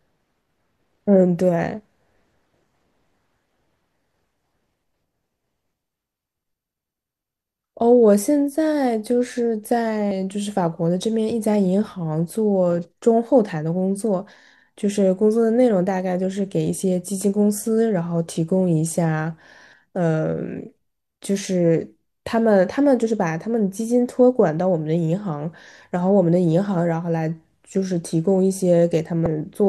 嗯，对。哦，我现在就是在就是法国的这边一家银行做中后台的工作，就是工作的内容大概就是给一些基金公司，然后提供一下，嗯，就是他们他们就是把他们的基金托管到我们的银行，然后我们的银行然后来就是提供一些给他嗯做